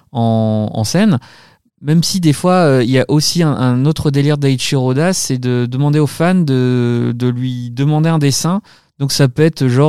en, scène. Même si des fois, il y a aussi un, autre délire d'Aichiroda, c'est de demander aux fans de, de lui demander un dessin donc ça peut être genre